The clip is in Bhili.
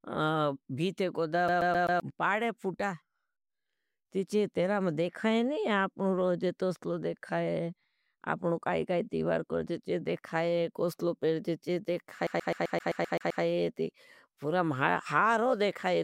भी ते कोड़ा पाड़े पुटा। ती चे तेरा में देखाये नहीं, आपनों रोह जे कोसलों देखाये, आपनों काई काई तीवार कर जे चे देखाये, कोसलों पेट जे चे देखाये। पुरा महारों देखाये,